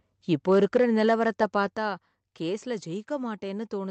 இப்போ இருக்குற நிலவரத்தைப் பார்த்தா, கேஸ்ல ஜெயிக்க மாட்டேன்னு தோணுது.